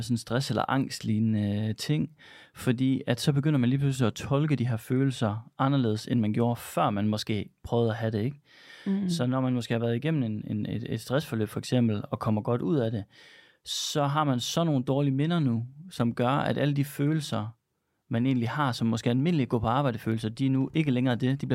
sådan stress eller angstlignende øh, ting, fordi at så begynder man lige pludselig at tolke de her følelser anderledes, end man gjorde, før man måske prøvede at have det, ikke? Mm. Så når man måske har været igennem en, en, et, et stressforløb for eksempel, og kommer godt ud af det, så har man så nogle dårlige minder nu, som gør, at alle de følelser, man egentlig har, som måske almindelige gå på arbejde følelser, de er nu ikke længere det, de bliver